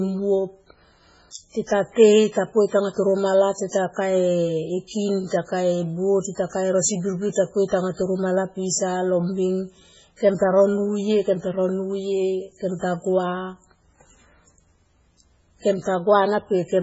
emuop, te ta tei tita poi tanga toro mala tita ka e kin tita kai e buo tita kae rosi birbir ta poi tanga toro mala pisa iom beng kem no nuye kem ta gua, na per kem